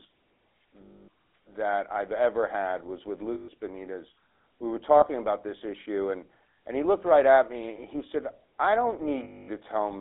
that I've ever had was with Lucas Benitez. We were talking about this issue, and, and he looked right at me. He said, I don't need to tell